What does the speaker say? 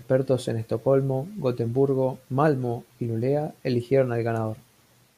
expertos en Estocolmo, Gotemburgo, Malmö y Luleå eligieron al ganador.